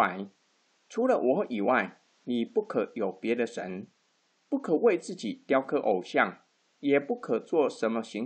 来。除了我以外，你不可有别的神，不可为自己雕刻偶像，也不可做什么形